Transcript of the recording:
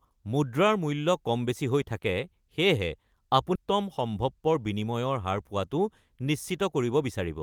মুদ্ৰাৰ মূল্য কম-বেছি হৈ থাকে, সেয়েহে আপুনি সৰ্বোত্তম সম্ভৱপৰ বিনিময়ৰ হাৰ পোৱাটো নিশ্চিত কৰিব বিচাৰিব।